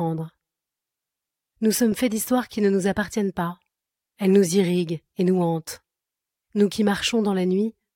comprendre. Nous sommes faits d'histoires qui ne nous appartiennent pas. Elles nous irriguent et nous hantent. Nous qui marchons dans la nuit